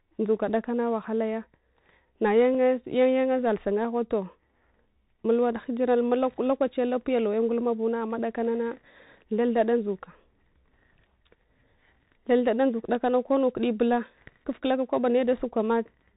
ndzuka d’akana wahalaya nayan yanga zall sungagho toh mulwana hijirana ma malokachiya lapya luwe ngulmabuna amma dakanana thad thada ndzuka thad thada ndzuk kudakana konnu kudi bula kufkulaka koba nuweda suk kama